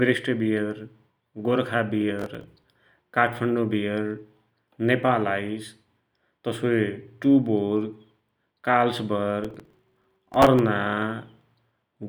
Everest beer, Gorkha beer, Kathmandu beer, Nepal Ice, तसोई Tuborg, Carlsberg, अर्ना,